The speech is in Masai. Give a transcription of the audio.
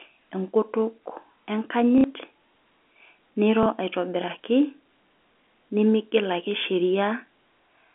enkutuk enkanyit nironaitobiraki migil ake sheria